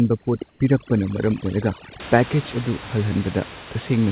ꯄꯣꯠ ꯄꯤꯔꯛꯄꯅ ꯃꯔꯝ ꯑꯣꯏꯔꯒ ꯄꯦꯛꯀꯦꯖ ꯑꯗꯨ ꯍꯜꯍꯟꯕꯗ ꯇꯁꯦꯡꯅ